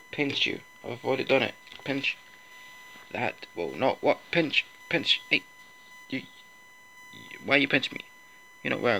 pinch you. I've already done it. Pinch that well not what pinch pinch hey you, you why you pinch me? You're not wearing